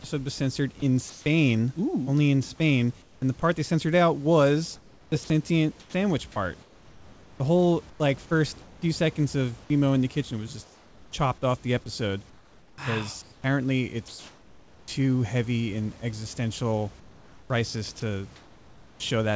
episode was censored in Spain, Ooh. only in Spain, and the part they censored out was the sentient sandwich part. The whole like first few seconds of BMO in the kitchen was just chopped off the episode because wow. apparently it's too heavy an existential crisis to show that